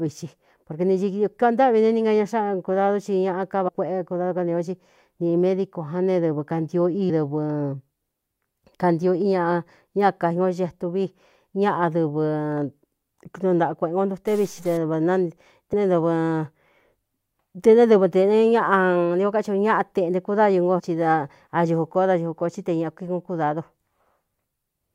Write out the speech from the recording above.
xí porke ni ikiu ki o ntáꞌvi ne ninga ña xáꞌa kuídadu chi ñaꞌa káva kueꞌe kudado kantio cí niꞌ medico jan neé dɨvɨ kantio ii dɨvɨ kantio i ñaꞌ ña kai ngo etu vi ñaꞌa dɨɨtɨntaꞌa kueꞌe ngo ndtuté vií xi te dɨvɨ teꞌne ɨteꞌnéé dɨvɨ tēꞌne ñaꞌa ni ó káci ñaꞌa teꞌnte kudáyu ngo ci da yūku kóó dañuku kō tí te ñꞌa kuikun kudadu.